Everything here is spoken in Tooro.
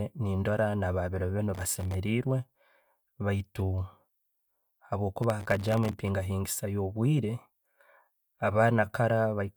nendoora nababirobiinu basemereirwe baitu habwokuba haikaijamu empingayingisa yo'bwiire, abaana kara